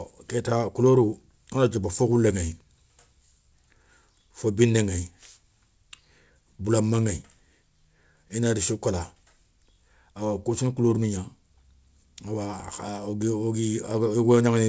kéta couleurou wona diopa fo khoulé ŋéye, fo biné ŋéye, boula ma ŋéye, inati socola, awa kou sou na couleur ni gna, awa kha ogo gnaŋani